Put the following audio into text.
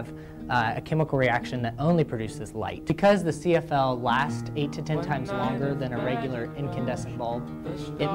uh, a chemical reaction that only produces light. Because the CFL lasts 8 to 10 times longer than a regular incandescent bulb, it